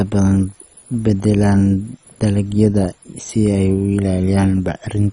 badan beddelaan dalagyada si ay u ilaaliyaan bacrinta